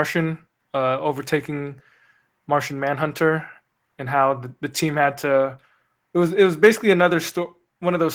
Martian uh, overtaking Martian Manhunter and how the, the team had to. It was it was basically another story, one of those